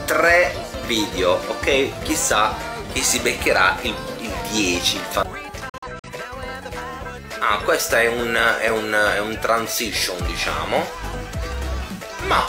3 video, ok? Chissà chi si beccherà il, il 10 ah questo è un, è un, è un transition diciamo ma